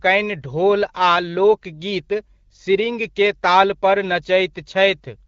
ढोल आ लोकगीत, सिरिङ्ग के तालपर नचैत छथि।